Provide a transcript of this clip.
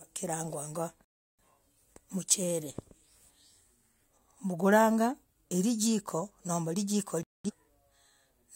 kiragwagwa. mchel mbugulah. gaah. rijiko. mbio. rijikoriah,